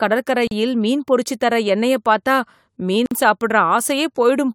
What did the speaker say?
கடற்கரையில் மீன் பொறிச்சு தர எண்ணெய பார்த்தா, மீன் சாப்பிடுற ஆசையே போயிடும்